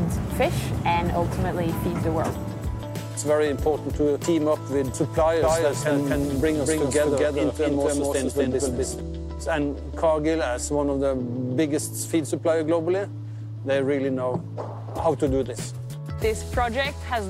fish and ultimately feed the world. It's very important to team up with suppliers that can bring us together into a more sustainable business. And Cargill, as one of the biggest feed supplier globally, they really know how to do this. This project has